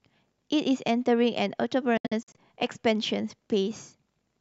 it is entering an autonomous expansions phase